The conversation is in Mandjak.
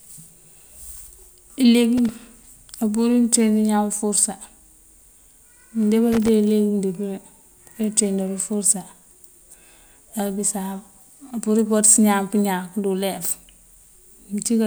Ileegum ampúrir pëënţeend iñaan uforësa. Mëëndeeba këënde ileegum dí përe, ajee inţeendël uforësa. Ŋal bisaab ampúrir káwáantës iñaan pëñáak dí ulef. Mëëncí